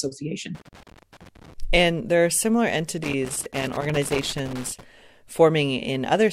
Association. And there are similar entities and organizations forming in other